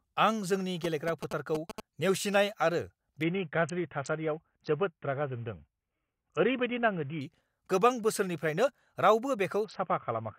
आं जोंनि गेलेग्रा फोथारखौ नेवसिनाय आरो बेनि गाज्रि थासारियाव जोबोद रागा जोंदों! ओरैबायदि नाङो दि गोबां बोसोरनिफ्रायनो रावबो बेखौ साफा खालामाखै!